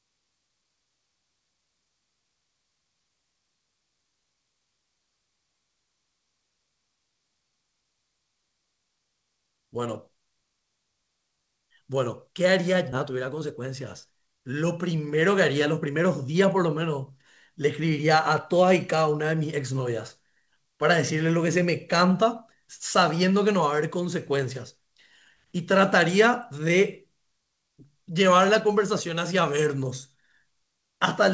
Bueno, bueno, ¿qué haría nada tuviera consecuencias? Lo primero que haría, los primeros días por lo menos, le escribiría a todas y cada una de mis exnovias para decirles lo que se me canta, sabiendo que no va a haber consecuencias. y trataría de llevar la conversación hacia vernos. Hasta el